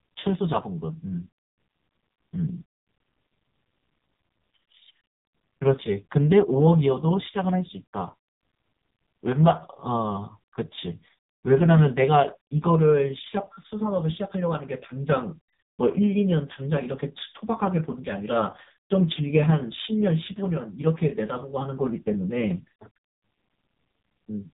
최소 자본금. 음, 음. 그렇지. 근데 5억이어도 시작은 할 수 있다. 웬만, 어, 그렇지. 왜 그러냐면 내가 이거를 시작, 수산업을 시작하려고 하는 게 당장, 뭐 1, 2년 당장 이렇게 치- 초박하게 보는 게 아니라 좀 길게 한 10년, 15년 이렇게 내다보고 하는 거기 때문에, 음,